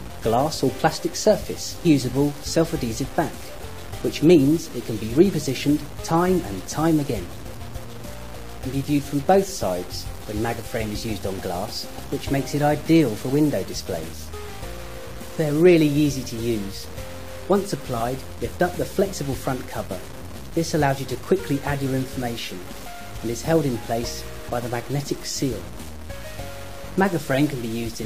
glass or plastic surface reusable self-adhesive back, which means it can be repositioned time and time again. be viewed from both sides when MagaFrame is used on glass, which makes it ideal for window displays. They're really easy to use. Once applied, lift up the flexible front cover. This allows you to quickly add your information and is held in place by the magnetic seal. MagaFrame can be used in